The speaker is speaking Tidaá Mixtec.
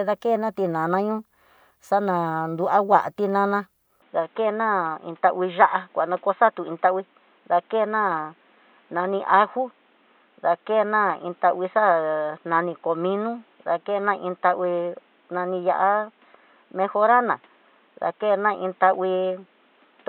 dakena ti tinana yó xana nrua ngua tinana, dakena iin ta ngui ya'á, nguana kú xatú iinxavi, dakena nani ajo, dakena iin tavixa nani komino, dakena tangue nani ya'á mejorana, dakena iin tangui